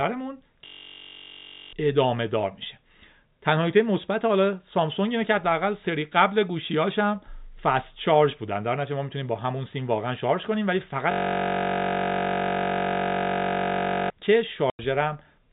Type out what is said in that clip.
سرمون که ادامه دار میشه تنها مثبت حالا سامسونگ اینه که حداقل سری قبل گوشیاش هم فست چارج بودن در نتیجه ما میتونیم با همون سیم واقعا شارژ کنیم ولی فقط که شارژرم